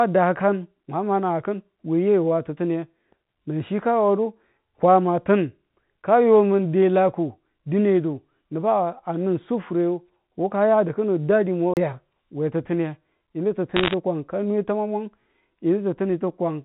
a dakan mwa ma namannikin we yiye wa ti̱ttinite nachi ka yodo kwamatin kayo mun delaku dinedu nubu a nan sufurewu wu kaya kani̱n dadimo der we ti̱ttiniye yinu ti̱ttinitu kwang ka ne tamang mo yinu ti̱ttinitu kwang